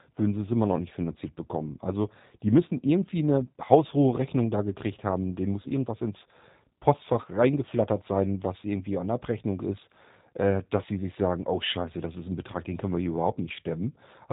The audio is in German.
würden sie es immer noch nicht finanziert bekommen. Also die müssen irgendwie eine haushohe Rechnung da gekriegt haben, denen muss irgendwas ins Postfach reingeflattert sein, was irgendwie an Abrechnung ist. Äh, dass sie sich sagen, oh scheiße, das ist ein Betrag, den können wir hier überhaupt nicht stemmen.